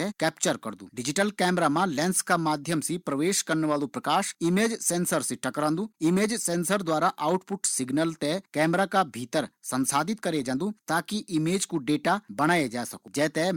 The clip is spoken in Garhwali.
ते संग्रहित करदु फिर वे ते डिजिटल रूप मा एकत्रित करिक